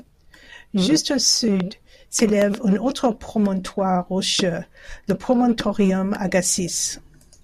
Juste au sud s'élève un autre promontoire rocheux, le Promontorium Agassiz.